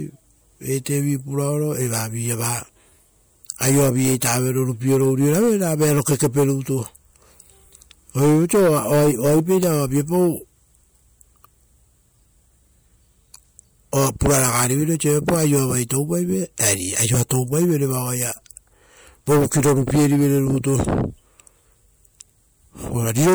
eakevi puraoro, evavia va, aioavi iaita va rorupie oro uriora ra vearo kekepe rutu. Uvare viapau oiso oai oipeira oaviapau, oa puraraga rivere osa viapau aio avai toupaive, eari aioa toupaivere vao oaia vovoki rorupie rivere rutu. Ora